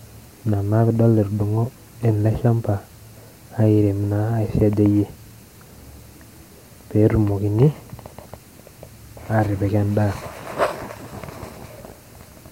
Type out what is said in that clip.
ina na pee idol etudung'o ele shamba airem naa aisajayie pee etumokini aa tipik edaa